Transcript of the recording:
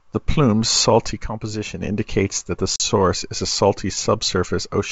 The plumes' "salty" composition indicates that the source is a salty subsurface ocean.